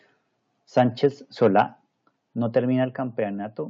Sánchez Solá no termina el campeonato